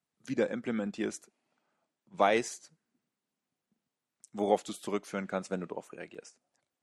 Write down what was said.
wieder implementierst, weißt, worauf du es zurückführen kannst, wenn du darauf reagierst